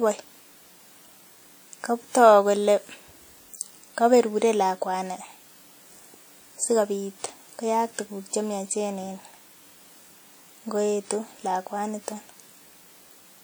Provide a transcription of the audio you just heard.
kotok kole koberure lakwani sikobit koyaak tuguk chemiachen en ngoetu lakwaniton.